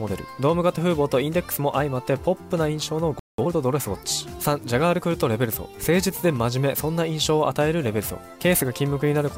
モデル。ドーム型風貌とインデックスも相まってポップな印象のゴールドドレスウォッチ。3、ジャガールクルトレベルソ。誠実で真面目、そんな印象を与えるレベルソ。ケースが金目になるこ